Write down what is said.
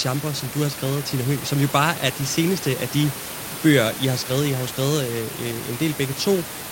Chambre, som du har skrevet, Tina Høgh, som jo bare er de seneste af de bøger, I har skrevet. I har jo skrevet en del begge to.